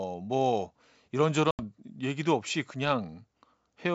뭐 이런저런 얘기도 없이 그냥